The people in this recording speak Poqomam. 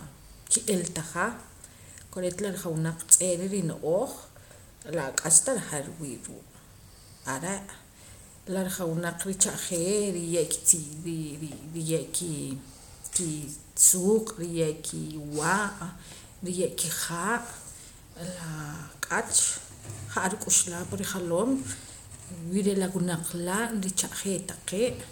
ki'ilata ja ko'eet la rijawunaq tz'ee'ra rino'ooj la ak'ach tah rajaam riwii' ruu' are' la rijawunaq richa'jee riye' kitzi ri riye'kii kisuuq' riye' kiwa' riye' kihaa' laa ak'ach ja'ar rik'uxlaa pan rijaloom wi re' la winaq laa' richa'jee taqee'